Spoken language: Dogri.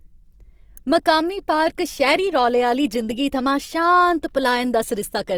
मकामी पार्क शैह्री रौले आह्‌ली जिंदगी थमां शांत पलायन दा सरिस्ता